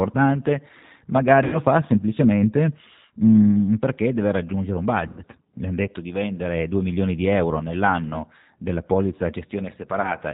importante, magari fa semplicemente mh, mm, perché deve raggiungere un budget. Le hanno detto di vendere 2 milioni di euro nell'anno della polizza gestione separata